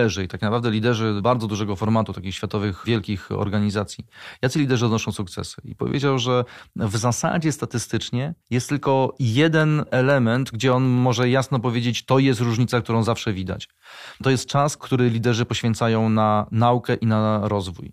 i tak naprawdę liderzy bardzo dużego formatu, takich światowych, wielkich organizacji, jacy liderzy odnoszą sukcesy. I powiedział, że w zasadzie statystycznie jest tylko jeden element, gdzie on może jasno powiedzieć, to jest różnica, którą zawsze widać. To jest czas, który liderzy liderzy poświęcają na naukę i na rozwój.